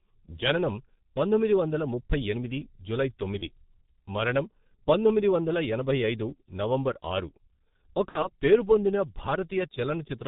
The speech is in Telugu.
జననం పంతొమ్మిది వందల ముప్పై ఎనిమిది జూలై తొమ్మిది, మరణం పంతొమ్మిది వందల ఎనభై ఐదు నవంబర్ ఆరు, ఒక పేరుపొందిన భారతీయ చలనచిత్ర